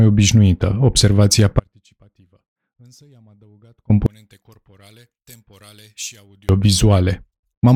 obișnuită, observația componente corporale, temporale și audiovizuale. M-am